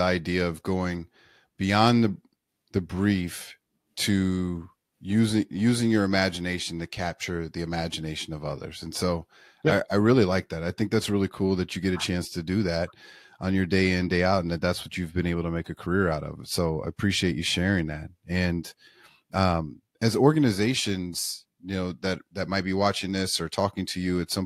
idea of going beyond the the brief to using using your imagination to capture the imagination of others. And so yeah. I, I really like that. I think that's really cool that you get a chance to do that on your day in day out and that that's what you've been able to make a career out of so i appreciate you sharing that and um, as organizations you know that that might be watching this or talking to you at some